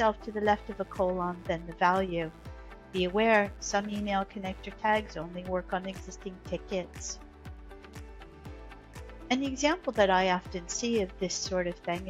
to the left of a colon, then the value. Be aware, some email connector tags only work on existing tickets. An example that I often see of this sort of thing